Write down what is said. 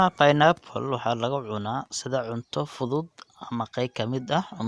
pineappla waxaa lagu cunaa sida cunto fudud ama qayb ka mid ah